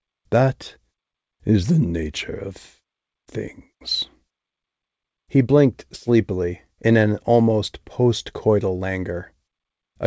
That is the nature of things. He blinked sleepily in an almost postcoital languor.